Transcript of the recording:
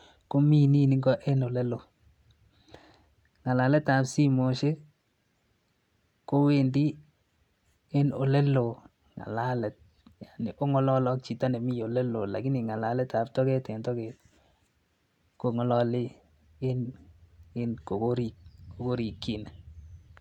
komii nin ngo en oleloo. Ng'alaletab simoisiek kowendii en oleloo ng'alalet ong'olole ak chito nemii oleloo lakini ng'alaletab toget en toget kong'ololii en en kokorikyine